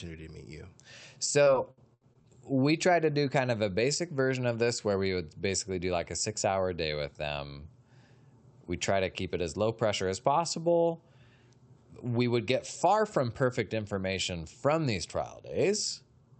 opportunity to meet you. So we tried to do kind of a basic version of this where we would basically do like a six hour day with them we try to keep it as low pressure as possible. We would get far from perfect information from these trial days,